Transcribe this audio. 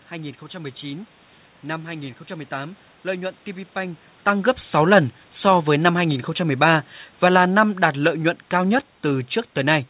2019. Năm 2018, lợi nhuận TPBank tăng gấp 6 lần so với năm 2013 và là năm đạt lợi nhuận cao nhất từ trước tới nay.